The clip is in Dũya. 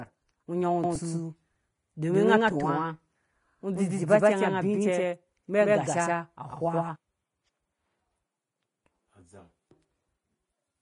ngɔ nyangu tsu domin nga tonga ngɔ dzipa ce nga bi cɛ mbi agasha a wha